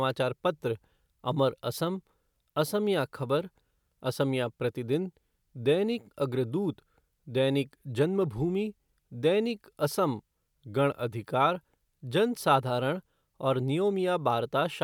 समाचारपत्र अमर असम, असमिया खबर, असमिया प्रतिदिन, दैनिक अग्रदूत, दैनिक जन्मभूमि, दैनिक असम, गण अधिकार, जनसाधारण और नियोमिया बार्ता